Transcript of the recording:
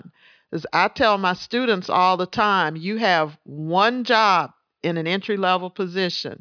As I tell my students all the time, you have one job in an entry level position,